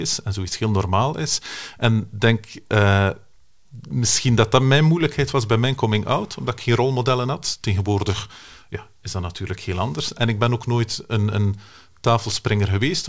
is en zoiets heel normaal is. En denk... Eh, misschien dat dat mijn moeilijkheid was bij mijn coming-out, omdat ik geen rolmodellen had. Tegenwoordig ja, is dat natuurlijk heel anders. En ik ben ook nooit een, een tafelspringer geweest